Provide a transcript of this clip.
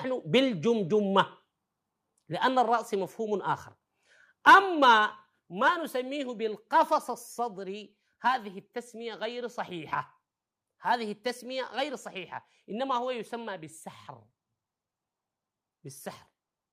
نحن بالجمجمه لان الراس مفهوم اخر اما ما نسميه بالقفص الصدري هذه التسميه غير صحيحه هذه التسميه غير صحيحه انما هو يسمى بالسحر بالسحر